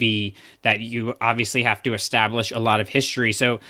that you obviously have to establish a lot of history so